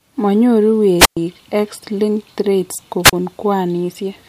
Manyoru weriik X linked traits kobun kwanisiek